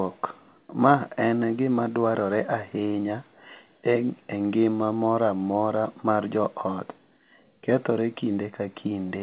ma en gima dwarore ahinya e ngima moro amora mar joot, kethore kinde ka kinde.